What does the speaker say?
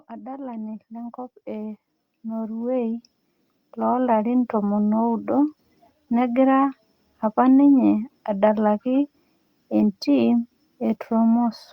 adalani lenkop e noruwei loo larin tomon oudo negira apaninye adalaki entim e Tromso